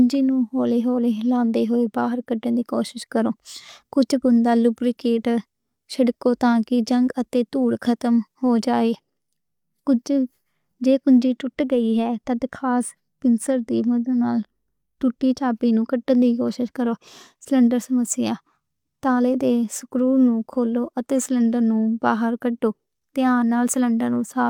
کُنجیاں نوں ہولے ہولے کُجھ پاؤ، لبریکیٹ سپرے کرو تاں کہ زنگ اتے رگڑ ختم ہو جائے۔ کُجھ جے کُجھ ٹُٹ گئی ہے تَد خاص پنسر دی مدد نال ٹُوٹی چابی نوں کڈو۔ جے سلنڈر مسئلہ ہے، تالے دے سکرو نوں کھولو۔ اتے سلنڈر نوں باہر نال کڈ دو۔ تے ایہ نال سلنڈر نوں صاف